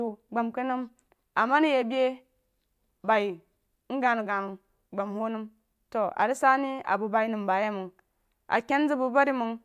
gbam kad nəm ama rig ye beí bai mgygu gbam kad nəm to rig sah ni a bəng bai nəm ba yi məng a kan zəng bəng bari məng